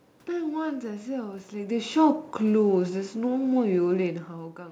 then once that see the shop close close there's no more Yole in Hougang